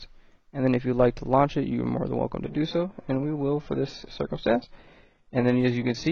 and then if you'd like to launch it, you're more than welcome to do so, and we will for this circumstance. And then as you can see,